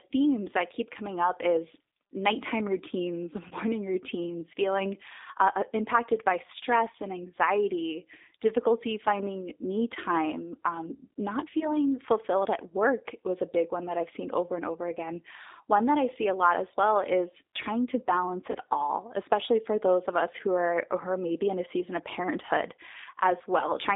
themes that keep coming up is nighttime routines, morning routines, feeling uh, uh, impacted by stress and anxiety, difficulty finding me time, um, not feeling fulfilled at work was a big one that I've seen over and over again. One that I see a lot as well is trying to balance it all, especially for those of us who are who are maybe in a season of parenthood as well, trying